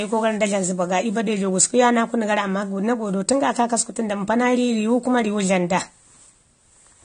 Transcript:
iiko gara nda dlam, zəba ga baɗejo, gusku ya naa kunu gara amma na godetən ga i kaakasku tən da mpa naa iyu ii riiwu kuma riwu dlamu do